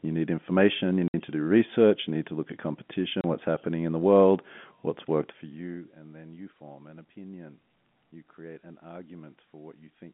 You need information, you need to do research, you need to look at competition, what's happening in the world, what's worked for you, and then you form an opinion. You create an argument for what you think